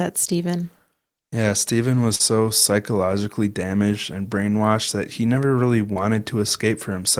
Steven. Yeah, Steven was so psychologically damaged and brainwashed that he never really wanted to escape for